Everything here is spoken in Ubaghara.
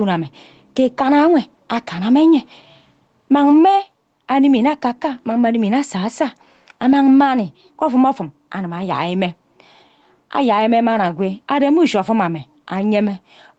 ame awe akana mme ani me asosa amang mani anime ayai mme ayai mme mani aku anyen mme ushi oven amme